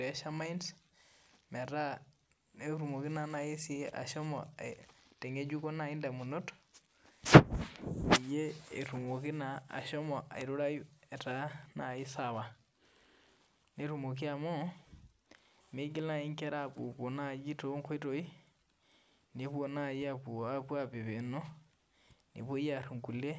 refresher minds petumoki ashomo aitangejuko edamunot peeyie etumoki naa ashomo airurai etaa sawa netumoki amu migil naaji enkera apuopuo too nkoitoi nepuo naaji nepuo apepeno nepuo aar enkulie